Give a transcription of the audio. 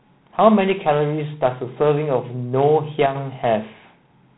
how many calories does a serving of Ngoh Hiang Have